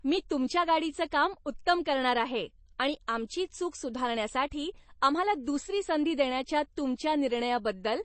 मी तुमच्या गाडीचं काम उत्तम करणार आहे आणि आमची चूक सुधारण्यासाठी आम्हाला दुसरी संधी देण्याच्या तुमच्या निर्णयाबद्दल